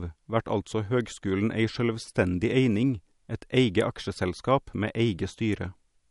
vert altså høgskulen ei sjølvstendig eining , eit eige aksjeselskap med eige styre.